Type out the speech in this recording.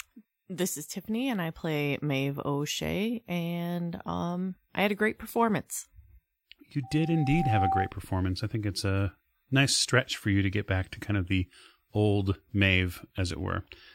This is Tiffany, and I play Maeve O'Shea, and um, I had a great performance. You did indeed have a great performance. I think it's a nice stretch for you to get back to kind of the old Maeve, as it were.